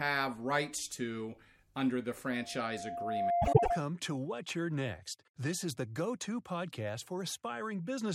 have rights to under the franchise agreement. Welcome to What's Your Next. This is the go to podcast for aspiring business